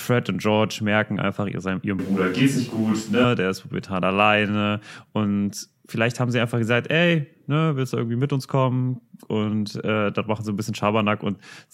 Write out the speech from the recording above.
Fred und George merken einfach, ihr, seinem, ihrem Bruder geht's nicht gut, ne? der ist momentan alleine und vielleicht haben sie einfach gesagt, ey, ne, willst du irgendwie mit uns kommen? Und äh, das machen sie ein bisschen Schabernack und